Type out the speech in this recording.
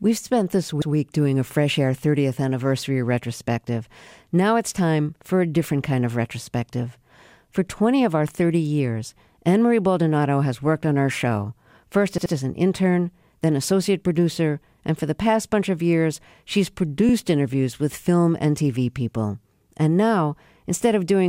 We've spent this week doing a Fresh Air 30th anniversary retrospective. Now it's time for a different kind of retrospective. For 20 of our 30 years, Ann Marie Baldonado has worked on our show, first as an intern, then associate producer, and for the past bunch of years, she's produced interviews with film and TV people. And now, instead of doing